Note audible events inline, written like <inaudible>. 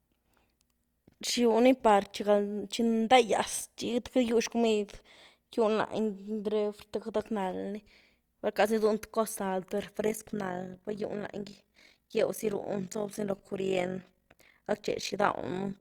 Rxiwny par txi <unintelligible> ndayas, txi te cat gywx comid, gywny lany refri, te gacnald ny, val rcasnu gyduunu th cos nald, th refrescw nald pa gywni lany gy, gyew zy runy, zob ziny lo curriend, gactxe xi gydawnu’